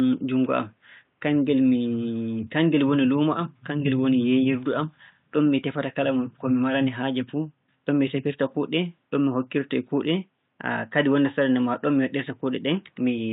junngo am, kanngel mi - kanngel woni luumo am, kanngel woni yeeyirdu am. Ɗon mi tefa kala mo- ko mi marani haaje fuu, ɗon mi tefirta kuuɗe. Ɗon mi hokkirtee kuuɗe. Kadi wonnde sarde ndenmaa ɗon mi waɗirta kuuɗe ɗen, mi